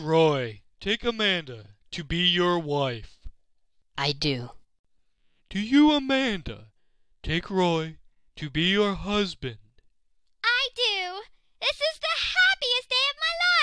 Roy, take Amanda to be your wife? I do. Do you, Amanda, take Roy to be your husband? I do. This is the happiest day of my